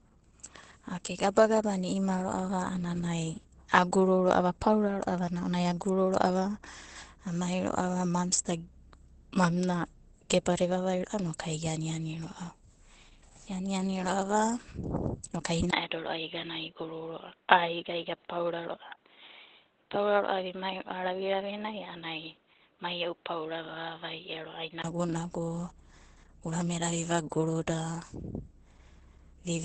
Gabagabanai i'ima ro'ava a'anai aguru ro'ava apuara mams, ma na gebada evavai ro'ava inokai ai ianiani ro'ava inokai ina'edo ro'ava iguru a iga ipaura ro'ava ipaura ro'ava imai ro'ava raviravinai a'ana mai e'u paura vavavai ero ai nagunagu, urameda viva guruda